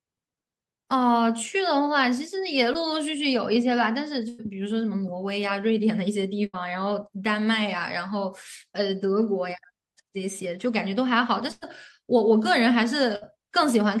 哦，去的话，其实也陆陆续续有一些吧，但是就比如说什么挪威呀、瑞典的一些地方，然后丹麦呀，然后呃德国呀这些，就感觉都还好。但是我我个人还是更喜欢